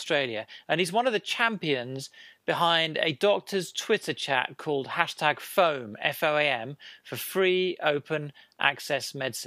Australia, and he's one of the champions behind a doctor's Twitter chat called hashtag FOAM, F-O-A-M, for free open access medicine.